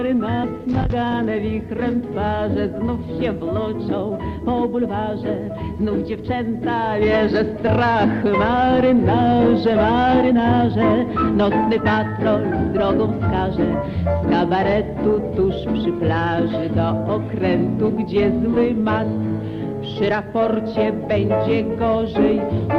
huragana wichrem twarze Znów się wloczą po bulwarze Znów dziewczęta bierze strach Marynarze, marynarze Nocny patrol z drogą wskaże Z kabaretu tuż przy plaży Do okrętu, gdzie zły mat przy raporcie będzie gorzej.